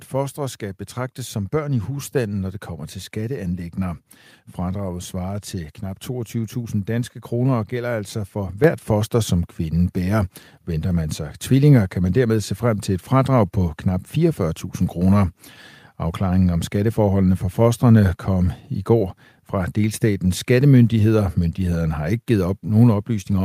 foster skal betragtes som børn i husstanden, når det kommer til skatteanlægner. Fradraget svarer til knap 22.000 danske kroner og gælder altså for hvert foster, som kvinden bærer. Venter man sig tvillinger, kan man dermed se frem til et fradrag på knap 44.000 kroner. Afklaringen om skatteforholdene for fosterne kom i går fra delstatens skattemyndigheder. Myndighederne har ikke givet op nogen oplysninger